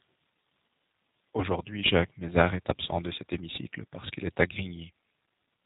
Aujourd’hui, Jacques Mézard est absent de cet hémicycle parce qu’il est à Grigny.